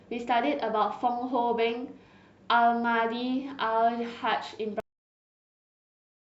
we studied about Fong Hoe Beng Almahdi Al Haj Ibrahim